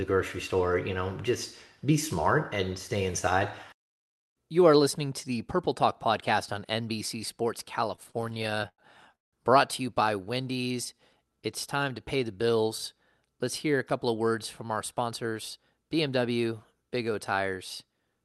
grocery store you know just be smart and stay inside you are listening to the purple talk podcast on nbc sports california brought to you by wendy's it's time to pay the bills let's hear a couple of words from our sponsors bmw big o tires